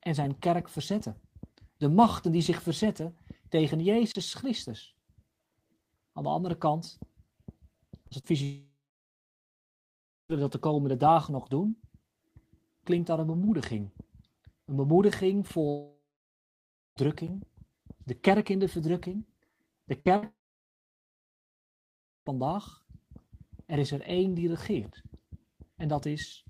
en zijn kerk verzetten. De machten die zich verzetten tegen Jezus Christus. Aan de andere kant, als het visioen zullen dat de komende dagen nog doen, klinkt dat een bemoediging een bemoediging voor verdrukking, de kerk in de verdrukking, de kerk vandaag. Er is er één die regeert en dat is